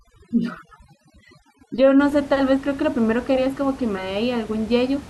Yo no sé, tal vez creo que lo primero que haría es como que me dé ahí algún yello.